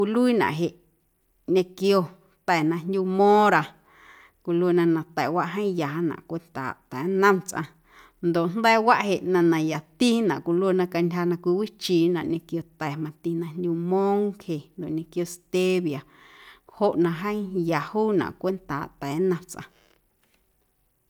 cwiluiinaꞌ jeꞌ ñequio ta̱ na jndyu mora cwiluena na ta̱waꞌ jeeⁿ yanaꞌ cwentaaꞌ ta̱nnom tsꞌaⁿ ndoꞌ jnda̱a̱waꞌ jeꞌ ꞌnaⁿ na yatinaꞌ cwiluena cantyja cwiwichinaꞌ ñequio ta̱ mati na jndyu monje ñequio stevia joꞌ na jeeⁿ ya juunaꞌ cwentaaꞌ ta̱nnom tsꞌaⁿ.